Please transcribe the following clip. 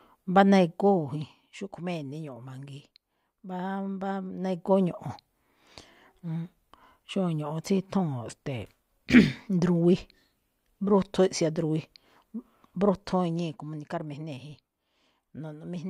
Mbá ná egóo̱ jin, xúꞌkho̱ má ene̱ ño̱ꞌo̱n mangiin, mbámbá ná egóó ño̱ꞌo̱n. xóo ño̱ꞌo̱n tsí ithúu̱n, ste̱e̱, druwi, mbrúthun iꞌsian druwi, mbróthon iñíi̱ comunicar mejnée̱ jin, no̱ꞌno̱mijnée̱